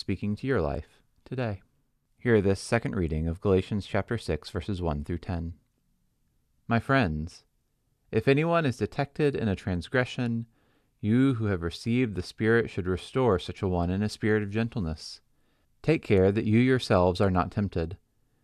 speaking to your life today? Hear this second reading of Galatians chapter 6 verses 1 through 10. My friends, if anyone is detected in a transgression, you who have received the Spirit should restore such a one in a spirit of gentleness. Take care that you yourselves are not tempted.